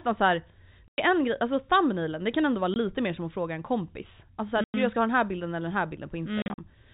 nästan så här, det är en grej, alltså thumbnailen det kan ändå vara lite mer som att fråga en kompis. Alltså så mm. du mm. jag ska ha den här bilden eller den här bilden på mm. Instagram? Mm.